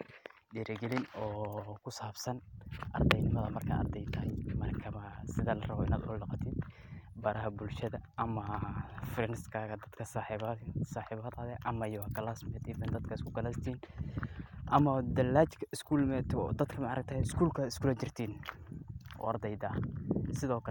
iyo diiri galin, markaad ardeey tahay sida larabo inaad oola daqatid baraha bulshada ama friends dadka saxibadada eh ama classmates dadka aad isku fasalka tihiin, ama dadka aad iskuulka iskula jirtiin oo ardeyda ah, sido